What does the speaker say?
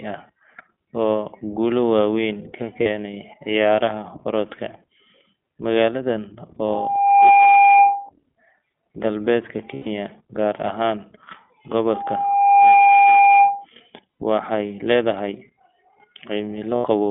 ah oo guulo waaweyn ka keenay ciyaaraha orodka. Magaaladan oo ku taalla galbeedka Kenya, gaar ahaan gobolka Uasin Gishu, waxay leedahay cimilo qabow